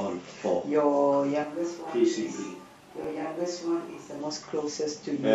your youngest one is your youngest one is the most closest to